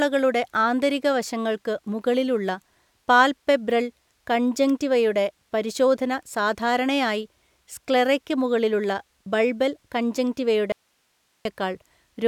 ആന്തരിക വശങ്ങൾക്ക് മുകളിലുള്ള പാൽപെബ്രൽ കൺജങ്ക്റ്റിവയുടെ പരിശോധന സാധാരണയായി സ്ക്ലെറയ്ക്ക് മുകളിലുള്ള ബൾബൽ കൺജങ്ക്റ്റിവയുടെ പരിശോധനയേക്കാൾ